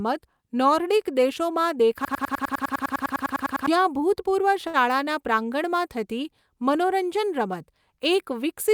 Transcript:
રમત નોર્ડિક દેશોમાં દેખાવાનું જ્યાં ભૂતપૂર્વ શાળાના પ્રાંગણમાં થતી મનોરંજન રમત એક વિકસિત